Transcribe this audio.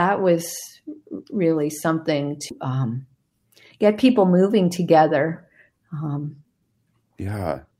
that was really something to um, get people moving together um, yeah